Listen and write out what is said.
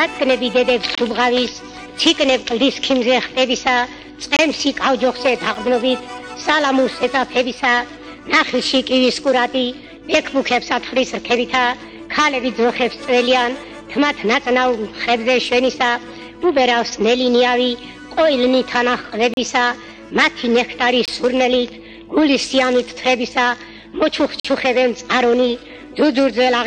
ბაცნები დედებს უბღავის, ციკნებ კლდის ქიმზე ხტებისა, წემსი კავჯოხზე თაყბნობით, სალამურს ეწაფებისა, ნახილში კივის კურატი, ეკბუქებს ათხრის რქებითა, ქალები ძროხებს წელიან, თმათ ნაწნაურ ხებზე შენისა, უბერავს ნელინიავი, ყოილნი თანახ ყრებისა, მათი ნექტარი სურნელით, გულის სიამით თხებისა, მოჩუხჩუხებენ წარონი, ძუძუძე ლაღი